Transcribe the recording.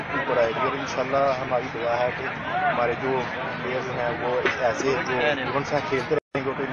اوپر آئے گی اور انشاءاللہ ہماری دعا ہے کہ ہمارے جو پلیئرز ہیں وہ ایسے جو ایونٹس ہیں کھیلتے رہیں گے تو